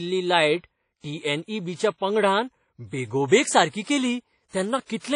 गेल्ली लायट टी.एन.ई.बी.च्या पंगडान बेगोबेग सारकी केली तेन्ना कितलें